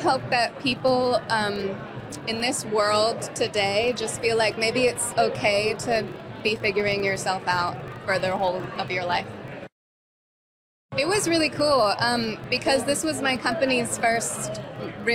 hope that people um, in this world today just feel like maybe it's okay to be figuring yourself out for the whole of your life. It was really cool um, because this was my company's first